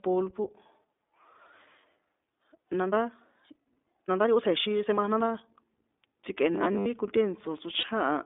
polvo, nandá, nandá ri ó tsjejexin semana nda tsikꞌenani ri kotèntso̱ tsochján a,